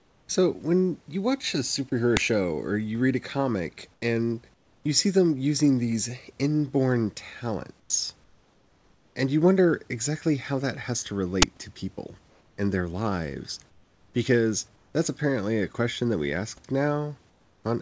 So, when you watch a superhero show or you read a comic and you see them using these inborn talents, and you wonder exactly how that has to relate to people and their lives, because that's apparently a question that we ask now on